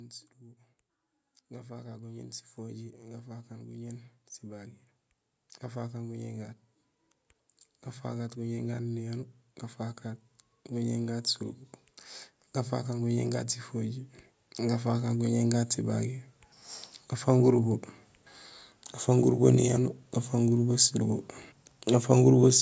surubo, gafaak aan guñéén sifojiir, gafaak aan guñéén sibagiir, gafaak aan guñéén gaat, gafaak aan guñéén gaat niyanuur, gafaak aan guñéén gaat surubo, gafaak aan guñéén gaat sifojiir, gafaak aan guñéén gaat sibagiir, gafang gurubo, gafang gurubo niyanuur, gafang gurubo surubo, gafang gurubo